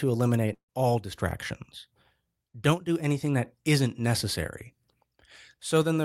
to eliminate all distractions. Don't do anything that isn't necessary. So then the